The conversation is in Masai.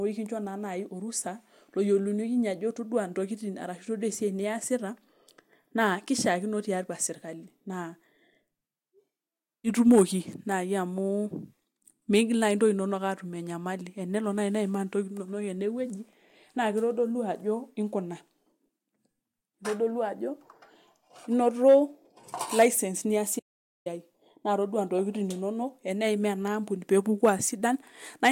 ekinjo naa naaji orusha loyiolounyieki ajo itodua intokitin arashuu itodua esiai niastia keishiakino tiatua serkali amu lre naaji isiatin niasita naa itumoki amu meigill intokitin inonok aaatum enyamali tenelo naaji neeim intokitin inonok ene wueji naa keitodolu ajo inkuna keitodolu ajo inoto license niasie siai naa todua intokitin inonok neekmaa ena ampuni peepuku aasidan naa